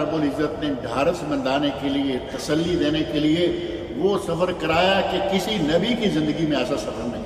رب العزت نے ڈھارس مندانے کے لیے تسلی دینے کے لیے وہ سفر کرایا کہ کسی نبی کی زندگی میں ایسا سفر نہیں